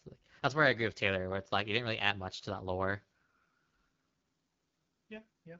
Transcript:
that's where I agree with Taylor, where it's like you didn't really add much to that lore. Yeah, yeah.